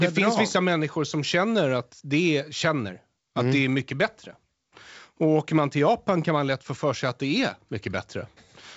finns vissa människor som känner att det, känner att mm. det är mycket bättre. Och åker man till Japan kan man lätt få för sig att det är mycket bättre